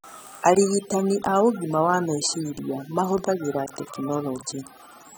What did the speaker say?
Arigitani a ũgima wa meciria mahũthagĩra tekinoronjĩ,